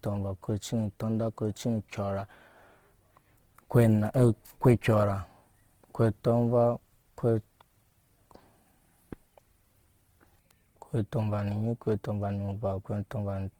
tɔmva oko oci nu tundat oko oci nu kyɔra okop otɔmva otɔmva nu onyi otɔmva ne enva otɔmva ne